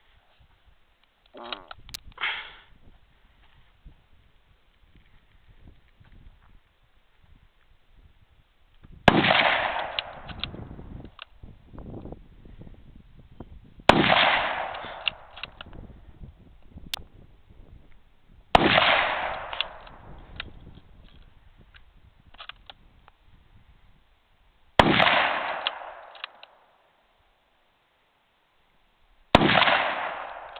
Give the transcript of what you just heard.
Mm.